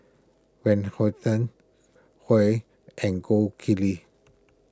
Van Houten Viu and Gold Kili